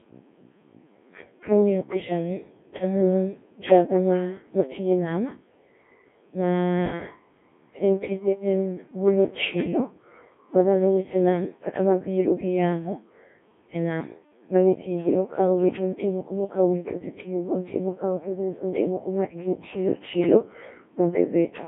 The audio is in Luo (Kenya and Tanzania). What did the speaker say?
Kang'io picha ni, taneno jaadha ma matiyo e nam, ma en tije en golo chilo ma dhano wite nam kata ma biro gi yamo e nam. Manetije, okao gi to nitie moko mokaogi todhi tiyogo nitie mokao todhiuso nitie moko ma gin chilo chilo, modhi wito.